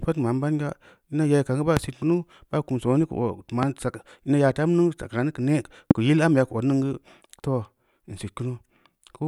pa’at mma nan baŋ gəa ini yayi kan gə ba sitkunun inin ya tem ga sakani ya kə ne’a ka yil am be’a ka ot niŋ ga toh an sitkuna ko’o